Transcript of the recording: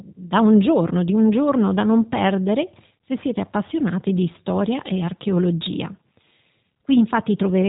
da un giorno, di un giorno da non perdere se siete appassionati di storia e archeologia. Qui infatti troverete